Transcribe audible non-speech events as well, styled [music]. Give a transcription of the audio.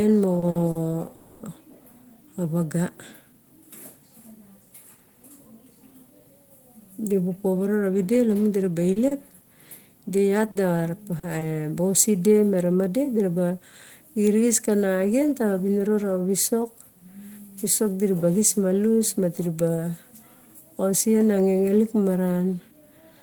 moxo a vaga, [noise] di pu povoro ravik lamun dira ba ilep [hesitation] evos si de me rama de dira ba xirixis kana xien tava viniro rava visok, visok dira xuis malus ma dira ba osien a ngengelik maran